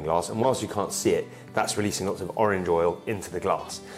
glass, and whilst you can't see it, that's releasing lots of orange oil into the glass.